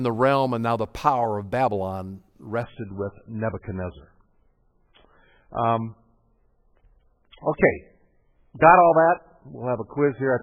the realm and now the power of Babylon rested with Nebuchadnezzar. Um, okay, got all that? We'll have a quiz here at